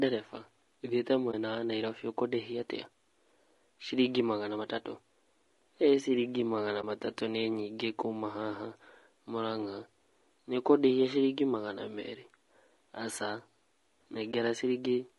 ndereba thiĩte mwena wa Nairobi ũkũndĩhia atia? ciringi magana matatũ, ciringi magana matatũ nĩ nyingĩ kuma haha Mũrang'a nĩũkũndĩhia ciringi magana merĩ? Aca nengera ciringi